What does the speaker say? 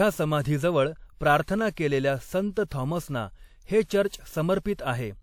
समाधीजवळ प्रार्थना केलेल्या संत थॉमसना हे चर्च समर्पित आहे,